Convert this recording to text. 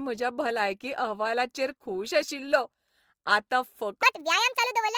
म्हज्या भलायकी अहवालाचेर खूश आशिल्लो, आतां फकत व्यायाम चालू दवरल्यार